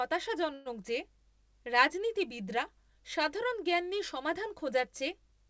হতাশাজনক যে রাজনীতিবিদরা সাধারণ জ্ঞান নিয়ে সমাধান খোঁজার চেয়ে